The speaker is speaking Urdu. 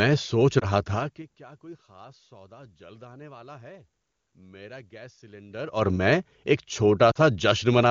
میں سوچ رہا تھا کہ کیا کوئی خاص سودا جلد آنے والا ہے۔ میرا گیس سلنڈر اور میں ایک چھوٹا سا جشن منا